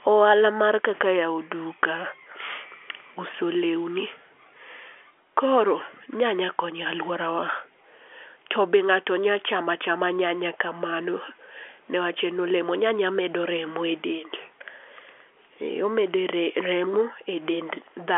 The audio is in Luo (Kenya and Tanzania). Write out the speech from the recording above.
ohala moro kaka mar yawo duka, uso lewni. Koro nyanya konyo e aluora wa to be ng'ato nya chama chama nyanya kamano newach en olemo nyanya medo remo e del omedo remo e dend